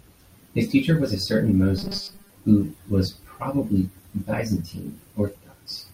His teacher was a certain Moses, who was probably Byzantine orthodox.